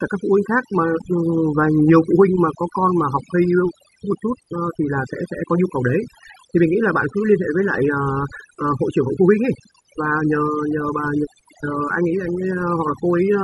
cả các phụ huynh khác mà ừ, và nhiều phụ huynh mà có con mà học hơi yếu một chút ờ, thì là sẽ sẽ có nhu cầu đấy. Thì mình nghĩ là bạn cứ liên hệ với lại ờ, ờ, hội trưởng hội phụ huynh ấy và nhờ nhờ bà nhờ, nhờ anh ấy anh ấy, ờ, hoặc là cô ấy